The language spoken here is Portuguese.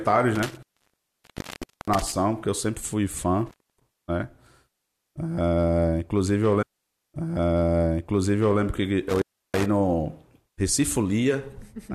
Nação, porque eu sempre fui fã, né? É, inclusive eu lembro que no Recifolia,